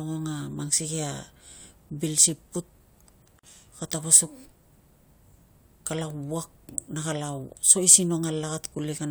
longong a mang bil si put, ka tapasuk kala uak na kala saisinong alakat kuli kana